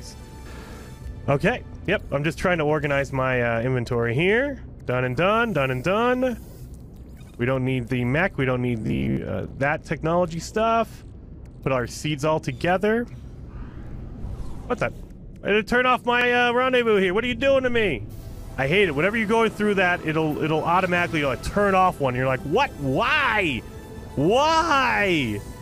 Okay, yep, I'm just trying to organize my uh, inventory here. Done and done, done and done. We don't need the mech. We don't need the uh, that technology stuff. Put our seeds all together. What's that? I had to turn off my uh, rendezvous here. What are you doing to me? I hate it. Whenever you're going through that, it'll it'll automatically like, turn off one. You're like, what? Why? Why?